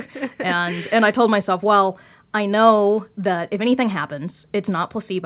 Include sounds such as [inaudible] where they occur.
[laughs] and and I told myself, well, I know that if anything happens, it's not placebo